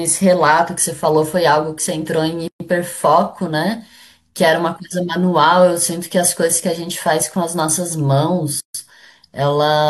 nesse relato que você falou, foi algo que você entrou em hiperfoco, né? Que era uma coisa manual. Eu sinto que as coisas que a gente faz com as nossas mãos,